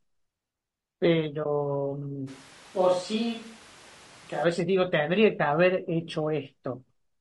Pero, mm, o sí, que a veces digo, tendría que haber hecho esto